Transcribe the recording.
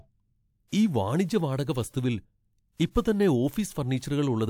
! ഈ വാണിജ്യ വാടക വസ്തുവിൽ ഇപ്പത്തന്നെ ഓഫീസ് ഫർണിച്ചറുകൾ ഉള്ളത്